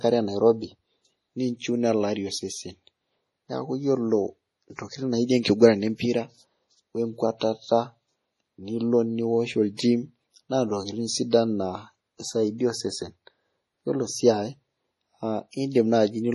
enkare Nairobi, ninchiu nelaari osesen. neeku iyiolo ntokitin naijo enkiguran empira. Enkwetata, Niko nikwet, niosh ol gym naa ntokitin sidan naa isaidia osesen. iyiolo sii ae naa idim naaji nilo